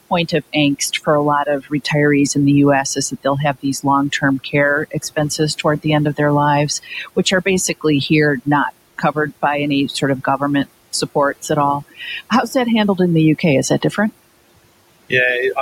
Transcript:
point of angst for a lot of retirees in the U.S. is that they'll have these long term care expenses toward the end of their lives, which are basically here not covered by any sort of government supports at all. How's that handled in the UK? Is that different? Yeah, I